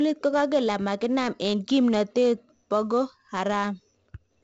kokakel amakinaam en kimnatet Boko Haram